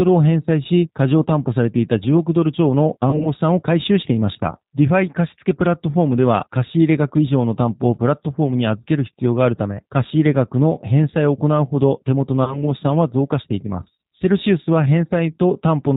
ルを返済し、過剰担保されていた10億ドル超の暗号資産を回収していました。ディファイ貸付プラットフォームでは、貸入額以上の担保をプラットフォームに預ける必要があるため、貸入額の返済を行うほど手元の号資産は増加していきます。セルシウスは返済と担保